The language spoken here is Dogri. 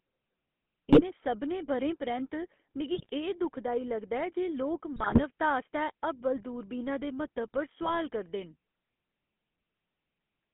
इ'नें सभनें ब'रें परैंत्त, मिगी एह् दुखदाई लगदा ऐ जे लोक मानवता आस्तै हब्बल दूरबीना दे म्हत्तव पर सोआल करदे न।